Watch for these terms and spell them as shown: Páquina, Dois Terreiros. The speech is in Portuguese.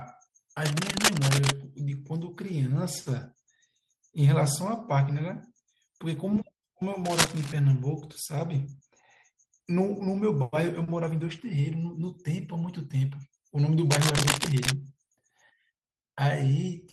as minhas memórias de quando criança, em relação à Páquina, né? Porque como, como eu moro aqui em Pernambuco, tu sabe? No, no meu bairro, eu morava em Dois Terreiros, no, no tempo, há muito tempo. O nome do bairro era Dois Terreiros. Aí